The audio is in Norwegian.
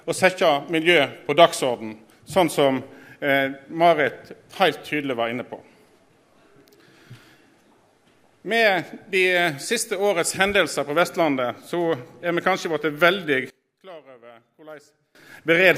og sette miljø på dagsorden, sånn som eh, Marit helt tydelig var inne på. Med de siste årets hendelser på Vestlandet så er vi kanskje blitt veldig klar over hvordan